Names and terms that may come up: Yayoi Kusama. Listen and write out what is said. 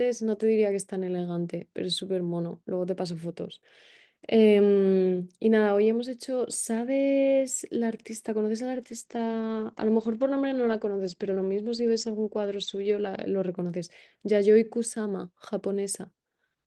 no te diría que es tan elegante, pero es súper mono. Luego te paso fotos. Em, y nada, hoy hemos hecho, ¿sabes la artista? ¿Conoces a la artista? A lo mejor por nombre no la conoces, pero lo mismo si ves algún cuadro suyo la- lo reconoces. Yayoi Kusama, japonesa.